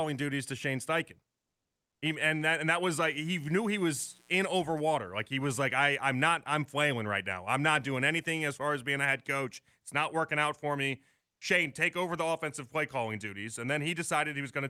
calling duties to Shane Steichen. He, and that and that was like he knew he was in over water. Like he was like, I, I'm not I'm flailing right now. I'm not doing anything as far as being a head coach. It's not working out for me. Shane, take over the offensive play calling duties. And then he decided he was going to